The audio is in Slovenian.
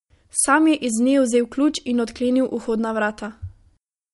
Sam je iz nje vzel ključ in odklenil vhodna vrata.